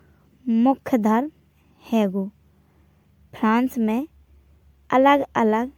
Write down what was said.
मुख्य धर्म है। फ्रांस में अलग-अलग